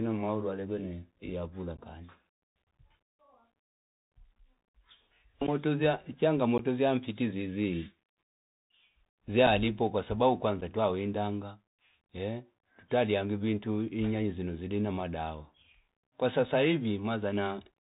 maulwalwe iyavula nkani, kutuzia changamoto zyampiti zi- zili zyalipo kwasababu kwanza twawindanga eh tutalyanga vintu inyanyi zinozili na madawa kwa sasa hivi umazana